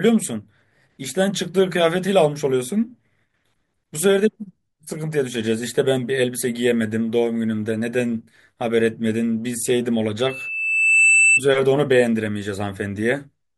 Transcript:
biliyor musun? İşten çıktığı kıyafetiyle almış oluyorsun. Bu sefer de sıkıntıya düşeceğiz. İşte ben bir elbise giyemedim doğum günümde. Neden haber etmedin? Bilseydim olacak. Bu sefer de onu beğendiremeyeceğiz hanımefendiye.